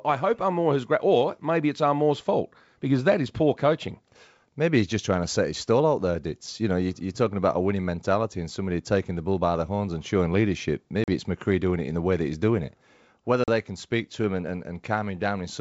I hope Amor has, gra- or maybe it's Amor's fault because that is poor coaching. Maybe he's just trying to set his stall out there, You know, you, are talking about a winning mentality and somebody taking the bull by the horns and showing leadership. Maybe it's McGree doing it in the way that he's doing it. Whether they can speak to him and, and, and calm him down in such